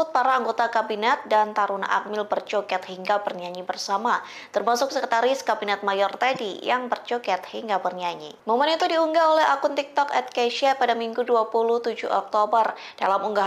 para anggota Kabinet dan Taruna Akmil berjoget hingga bernyanyi bersama, termasuk Sekretaris Kabinet Mayor Teddy yang berjoget hingga bernyanyi. Momen itu diunggah oleh akun TikTok at Keisha pada Minggu 27 Oktober. Dalam unggahan